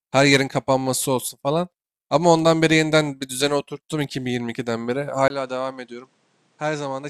Her yerin kapanması olsun falan. Ama ondan beri yeniden bir düzene oturttum 2022'den beri. Hala devam ediyorum. Her zaman da